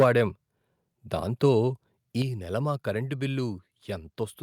వాడాం, దాంతో ఈ నెల మా కరెంటు బిల్లు ఎంతోస్తుందో